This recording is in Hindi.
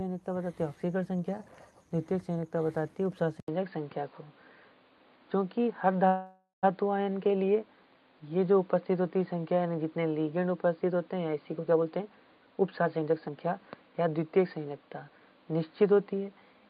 संयोजकता बताती है ऑक्सीकर संख्या द्वितीय संयोजकता बताती है उपसा संयोजक संख्या को क्योंकि हर धातु आयन के लिए ये जो उपस्थित होती है संख्या यानी जितने लीगेंड उपस्थित होते हैं या इसी को क्या बोलते हैं उपसार संयोजक संख्या या द्वितीय संयोजकता निश्चित होती है